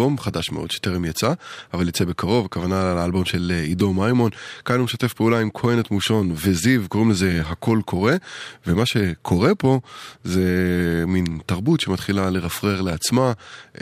אלבום חדש מאוד שטרם יצא, אבל יצא בקרוב, הכוונה לאלבום של עידו מימון. כאן הוא משתף פעולה עם כהנת מושון וזיו, קוראים לזה הכל קורה, ומה שקורה פה זה מין תרבות שמתחילה לרפרר לעצמה.